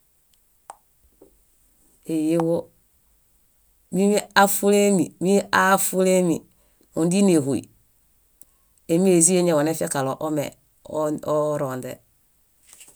Éhieḃo mími afulemi, míafulemi émiezii, eñaḃanefiakaɭo ome oroźe.